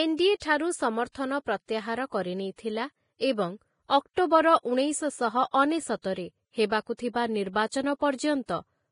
NDA. ଠାରୁ ସମର୍ଥନ ପ୍ରତ୍ୟାହାର କରିନେଇଥିଲା ଏବଂ ଅକ୍ଟୋବର, ଉଣେଇଶଶହ ଅନେଶତରେ ହେବାକୁ ଥିବା ନିର୍ବାଚନ ପର୍ଯ୍ୟନ୍ତ,